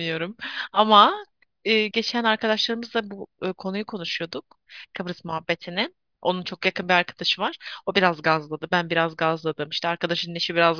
Ama e, geçen arkadaşlarımızla bu e, konuyu konuşuyorduk. Kıbrıs muhabbetini. Onun çok yakın bir arkadaşı var. O biraz gazladı. Ben biraz gazladım. İşte arkadaşının eşi biraz